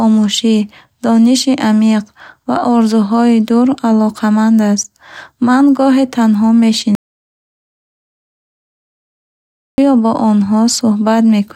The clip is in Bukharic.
хомӯшӣ, дониши амиқ ва орзуҳои дур алоқаманд аст. Ман гоҳе танҳо менишинам Гӯё бо онҳо сӯҳбат